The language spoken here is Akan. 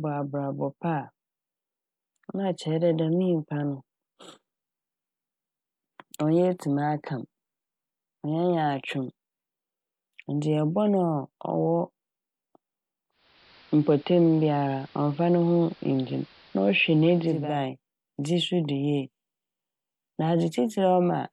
abrabɔ pa a na ɔkyerɛ dɛ dɛm nyimpa no ɔnnyɛ etsi m' aka m', ɔnnyɛ nyaatwem, ndzeyɛɛ bɔn a ɔwɔ mpɔtem biara a ɔmmfa no ho nngye m' na ɔhwɛ n'edziban...dzi so do yie. Na adze tsistsir a ɔma